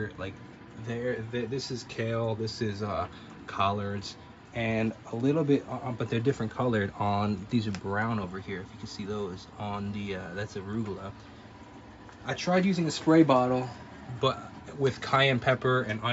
like there. this is kale. This is uh, collards, and a little bit, uh, uh, but they're different colored. On these are brown over here. If you can see those on the uh, that's arugula. I tried using a spray bottle, but with cayenne pepper and